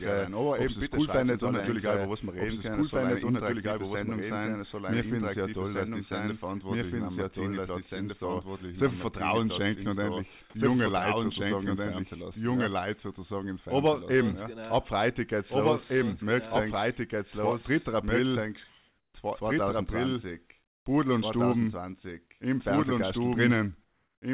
gerne ein. Aber eben bitte schreibt uns alle Enke, ob sie es cool findet und natürlich auch über was wir reden können. Es soll eine interaktive Sendung sein. Wir finden es ja toll, dass die Sendeverantwortlichen am Mazzini-Platz Insta so viel Vertrauen schenken und endlich junge Leute sozusagen ins Fernsehen lassen, ja. Aber eben, genau. ab Freitag geht's los. Merkt eigentlich 3. April 2020. Pudel und Stuben im Fernsehkastel drinnen.